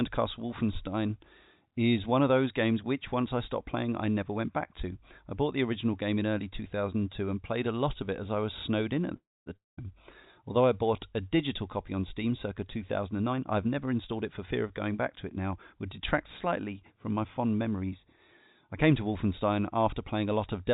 to Castle Wolfenstein is one of those games which, once I stopped playing, I never went back to. I bought the original game in early 2002 and played a lot of it as I was snowed in at the Although I bought a digital copy on Steam circa 2009, I have never installed it for fear of going back to it now, would detract slightly from my fond memories. I came to Wolfenstein after playing a lot of